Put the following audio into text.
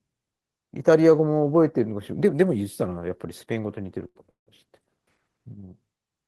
イタリア語も覚えてるのかしら。で、でも言ってたのは、やっぱりスペイン語と似てるかもしれない。うん、